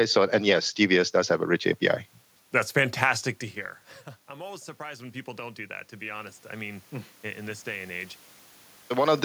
so and yes tvs does have a rich api that's fantastic to hear i'm always surprised when people don't do that to be honest i mean hmm. in this day and age one of